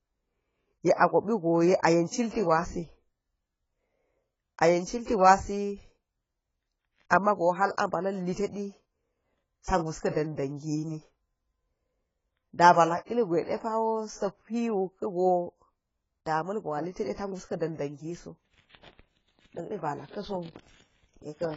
yeka kopi go yek a yen cilti gwasi a yen cuti gwasi, amma̱go ha̱k a ba̱la̱n liteɗi sa̱ gus ka̱ ɗanɗan gini, ɗaba̱ lata ngwa̱i depa̱wo sa̱ huiklu kago ɗa̱ ma̱lgon a litletdde ta gus ka̱ dandan ziso, na̱kɗe ala̱k ka̱so, yekka̱n